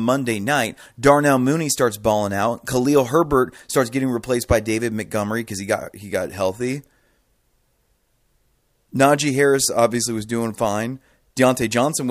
Monday night, Darnell Mooney starts balling out. Khalil Herbert starts getting replaced by David Montgomery because he got he got healthy. Najee Harris obviously was doing fine. Diontae Johnson